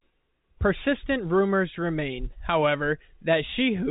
Persistent rumors remain, however, that Shehu